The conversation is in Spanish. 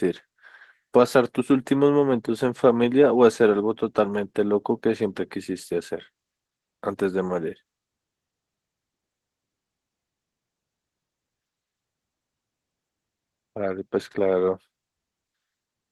decir. Pasar tus últimos momentos en familia o hacer algo totalmente loco que siempre quisiste hacer antes de morir. Vale, pues claro,